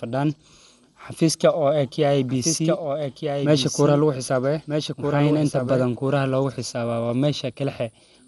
ee kuraha lagu xisaabo oo wadanka meshi